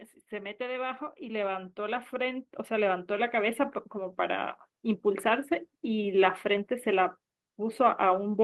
es- se mete debajo y levantó la frente, o sea, levantó la cabeza po- como para impulsarse y la frente se la puso a, a un